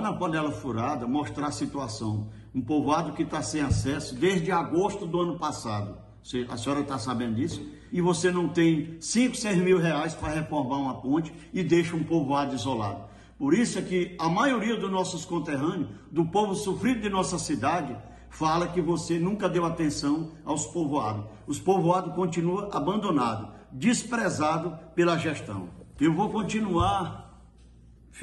na panela furada mostrar a situação. Um povoado que está sem acesso desde agosto do ano passado. Você, a senhora está sabendo disso? E você não tem 5, 6 mil reais para reformar uma ponte e deixa um povoado isolado. Por isso é que a maioria dos nossos conterrâneos, do povo sofrido de nossa cidade, fala que você nunca deu atenção aos povoados. Os povoados continuam abandonados, desprezados pela gestão. Eu vou continuar